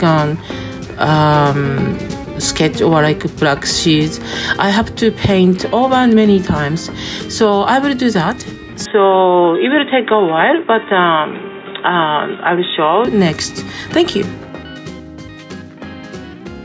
um, um sketch or like black sheets i have to paint over many times so i will do that so it will take a while but um, um, i will show next thank you